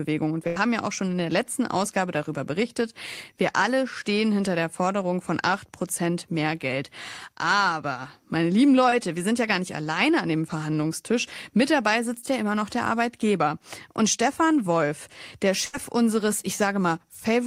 Und wir haben ja auch schon in der letzten Ausgabe darüber berichtet. Wir alle stehen hinter der Forderung von 8% mehr Geld. Aber, meine lieben Leute, wir sind ja gar nicht alleine an dem Verhandlungstisch. Mit dabei sitzt ja immer noch der Arbeitgeber. Und Stefan Wolf, der Chef unseres, ich sage mal,